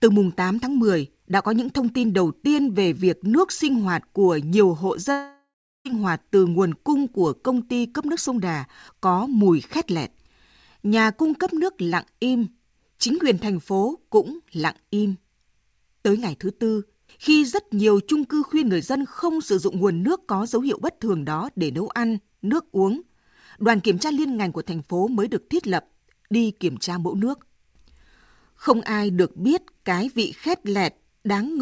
Từ mùng 8 tháng 10 đã có những thông tin đầu tiên về việc nước sinh hoạt của nhiều hộ dân sinh hoạt từ nguồn cung của công ty cấp nước sông Đà có mùi khét lẹt. Nhà cung cấp nước lặng im, chính quyền thành phố cũng lặng im. Tới ngày thứ tư, khi rất nhiều chung cư khuyên người dân không sử dụng nguồn nước có dấu hiệu bất thường đó để nấu ăn, nước uống, đoàn kiểm tra liên ngành của thành phố mới được thiết lập, đi kiểm tra mẫu nước – không ai được biết cái vị khét lẹt đáng